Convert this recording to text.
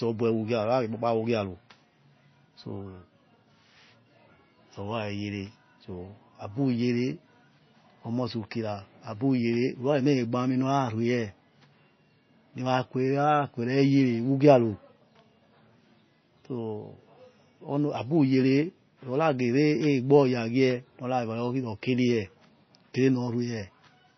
kpa whogiaro so who rare yere abu yere omosi ykira abu yere rurare mi egbe gbi ami norare niwaque wara quere yere who fiaro to abiyere rora gieriegbegboya gie onarigho nor khi rikerie okernor rue